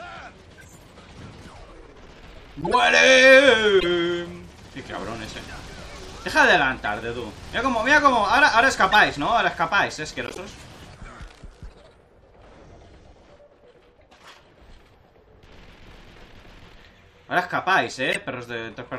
¡Muere! Qué cabrón ese. Deja de adelantar, Dedu. Mira cómo, mira cómo. Ahora, ahora escapáis, ¿no? Ahora escapáis, ¿eh? Ahora escapáis, ¿eh? Perros de, perros